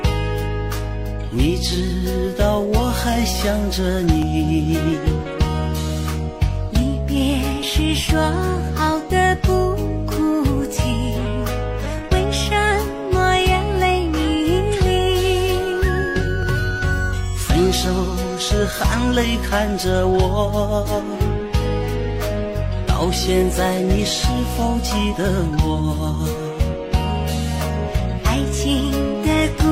你知道我还想着你。离别时说好的不哭泣，为什么眼泪迷离？分手时含泪看着我。到现在，你是否记得我？爱情的